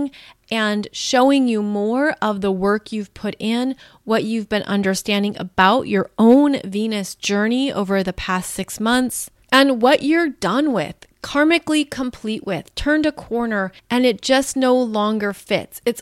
and showing you more of the work you've put in, what you've been understanding about your own Venus journey over the past six months, and what you're done with karmically complete with, turned a corner, and it just no longer fits. It's